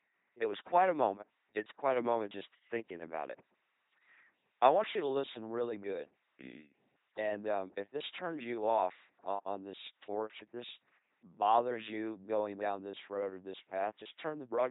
It was quite a moment. It's quite a moment just thinking about it. I want you to listen really good. And um, if this turns you off on, on this torch, if this bothers you going down this road or this path, just turn the